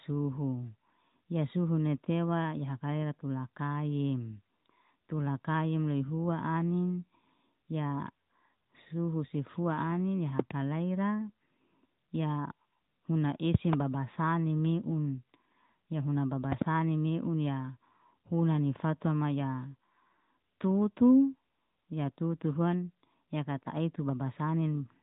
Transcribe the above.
suhu ya suhu ni tewa i hakaira tulak kaim, tula kaim loy hua anin ya suhu si fua anin ya hakalayra ya huna ese baba sani meun ya huna babasani meun ya hunani fatwa maya tutu ya tutu huan yaka ta'ai tu baba saninho